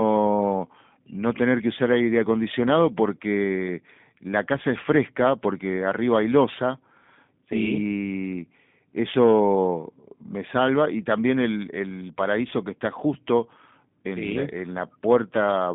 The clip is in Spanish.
no, tener que usar aire acondicionado porque la casa es fresca, porque arriba hay losa y eso me salva. Y también el, paraíso que está justo en, la, en, la, puerta